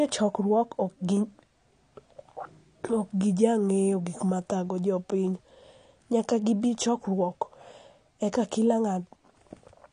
e chokruok, ok ginya ng'eyo gik mathago jopiny. Nyaka gibi chokruok e